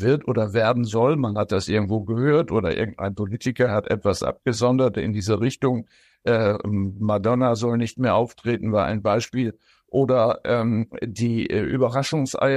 wird oder werden soll. Man hat das irgendwo gehört oder irgendein Politiker hat etwas abgesondert in diese Richtung. Äh, Madonna soll nicht mehr auftreten, war ein Beispiel. Oder ähm, die äh, Überraschungseier,